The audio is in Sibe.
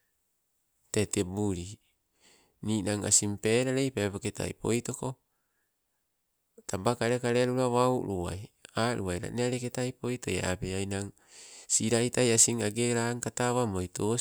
Tee tebuli, ninang asin pelalei pepoketai poitoko, taba kale kale lula wauluwai, aluwai lane a leketai poitoie apeainang silaitai gelankata awamoi tos